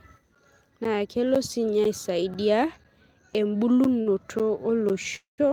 na kelo sinye aisaidia embulunoto olosho